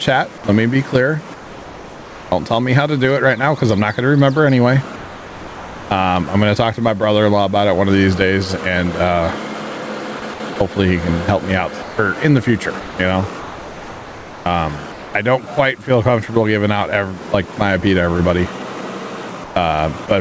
chat. Let me be clear. Don't tell me how to do it right now because I'm not going to remember anyway. Um, I'm going to talk to my brother-in-law about it one of these days and, uh, hopefully he can help me out for in the future, you know? Um, I don't quite feel comfortable giving out like my IP to everybody. Uh, but